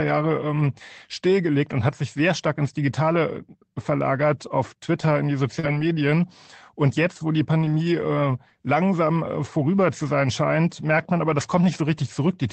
Jahre ähm, stillgelegt und hat sich sehr stark ins Digitale verlagert, auf Twitter, in die sozialen Medien. Und jetzt, wo die Pandemie äh, langsam äh, vorüber zu sein scheint, merkt man aber, das kommt nicht so richtig zurück. Die